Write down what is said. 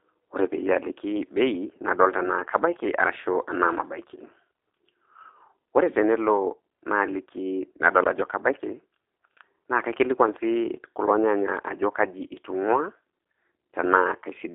Ore peyie aliki bei, nadol tenaa kabaiki arashu enaa mabaiki. Ore tenelo naaliki nadol ajo kabaiki, na kaikilikwan si kulo nyanya ajo kaji itung'ua, tenaa